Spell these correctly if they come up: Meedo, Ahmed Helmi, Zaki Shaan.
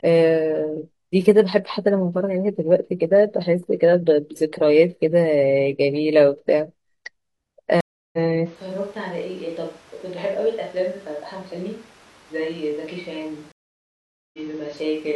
آه دي كده بحب حتى لما بتفرج عليها دلوقتي كده بحس كده ب- بذكريات كده جميله وبتاع آه، اتفرجت على ايه ايه طب كنت بحب قوي الافلام بتاعت احمد حلمي زي زكي شان ميدو مشاكل